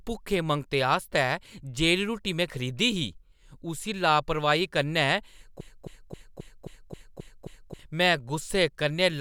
भुक्खे मंगते आस्तै जेह्ड़ी रुट्टी में खरीदी ही, उस्सी लापरवाही कन्नै में गुस्से कन्नै